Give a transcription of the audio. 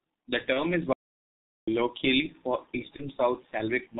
The term is colloquially for Eastern South Slavic